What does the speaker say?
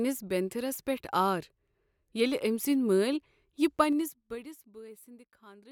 پنٛنس بینتھٕرس پٮ۪ٹھ آر ییٚلہ أمۍ سٕنٛدۍ مٲلۍ یہ پنٛنس بٔڑس بٲے سٕنٛدِ خانٛدرٕچہ